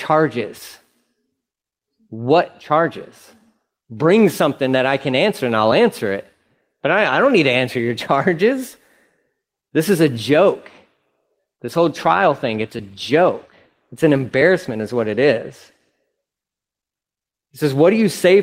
charges? What charges? bring something that I can answer and I'll answer it. But I, I, don't need to answer your charges. This is a joke. This whole trial thing, it's a joke. It's an embarrassment, is what it is. He says, What do you say